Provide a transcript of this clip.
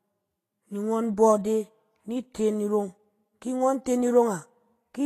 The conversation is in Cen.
ni bɔ ide ni te ni rong. Ki ngɔn te ni rong a, ki